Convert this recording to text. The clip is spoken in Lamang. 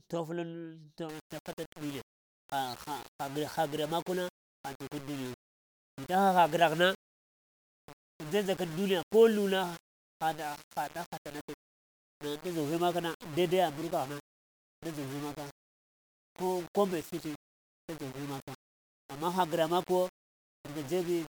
təfataɗ duniya ah-ha-ha-ha-gr-ha graa makuna ha dzukəŋ duniyawo, vita haha gragh na k kə-nja-njaka aŋ duniya ko nuna ha-da-hada haslanatu na da dzovee makna daidaya mbrukəghna da dzovee maka, ko-ko mbet jiti da dzovee maka amma ha gra mak'wo rəga dzee